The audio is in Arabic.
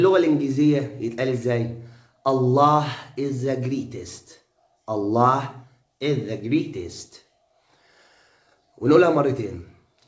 باللغه الانجليزيه يتقال ازاي الله is the greatest الله is the greatest ونقولها مرتين